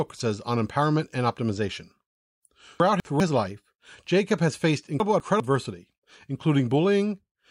focuses on empowerment and optimization. Throughout his life, Jacob has faced incredible adversity, including bullying,